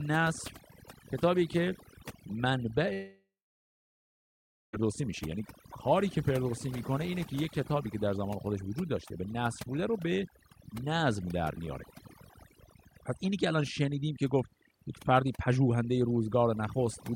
نصر کتابی که منبع فردوسی میشه یعنی کاری که فردوسی میکنه اینه که یه کتابی که در زمان خودش وجود داشته به نصر بوده رو به نظم در میاره پس اینی که الان شنیدیم که گفت یک فردی پژوهنده روزگار نخست